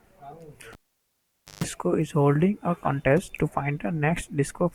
disco is holding a contest to find the next Disco